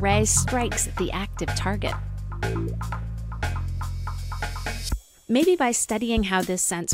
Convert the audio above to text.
ray strikes the active target. Maybe by studying how this sense